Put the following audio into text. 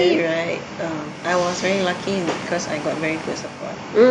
right um I was very lucky because I got very good support